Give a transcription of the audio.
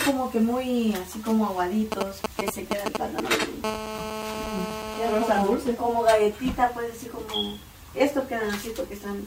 como que muy así como aguaditos, que se queda el plátano. Mm, rosa como, dulce. Como galletita, pues decir como. Estos quedan así porque están